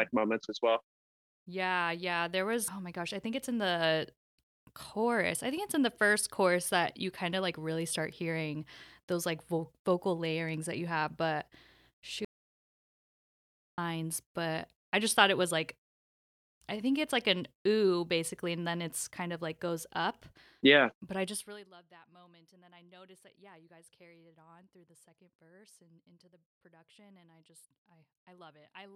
moments as well. Yeah, yeah. There was, oh my gosh, I think it's in the chorus. I think it's in the first chorus that you kind of like really start hearing those like vo- vocal layerings that you have. But shoot, lines, but I just thought it was like, I think it's like an ooh basically, and then it's kind of like goes up. Yeah. But I just really loved that moment. And then I noticed that, yeah, you guys carried it on through the second verse and into the production. And I just, I, I love it. I